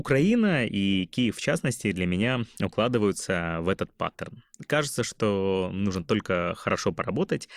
Украина и Киев, в частности, для меня укладываются в этот паттерн. Кажется, что нужно только хорошо поработать,